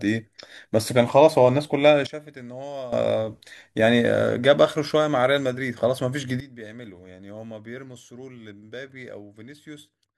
إيه بس كان خلاص هو الناس كلها شافت إن هو آه، يعني آه، جاب آخره شوية مع ريال مدريد خلاص ما فيش جديد بيعمله يعني هما بيرموا السرور لمبابي أو فينيسيوس